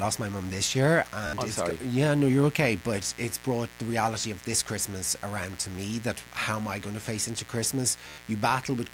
lost my mum this year, and oh, I'm it's sorry. yeah, no, you're okay. But it's brought the reality of this Christmas around to me that how am I going to face into Christmas? You battle with